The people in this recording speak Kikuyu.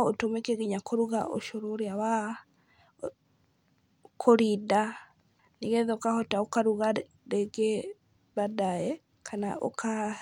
ũtũmĩke nginya kũruga ũcũrũ ũrĩa wa kũrinda, nĩgetha ũkahota ũkaruga rĩngĩ baadaye, kana ũkahe